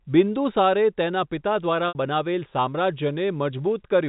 બિંદુસારે તેના પિતા દ્વારા બનાવેલ સામ્રાજ્યને મજબૂત કર્યું.